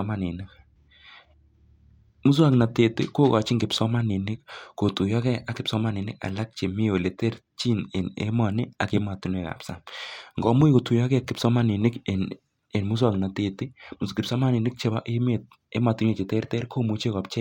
kipsomaninik. Musuonoktet kogochin kipsomaninik kotuyoge ak kipsomaninik alak chemi oleterchin en emoni ak emotinwekap sang'. Ngomuch kotuyoge kipsomaninik en musuoknotet kipsomaninik chepo emotinwekap cheterter kopchei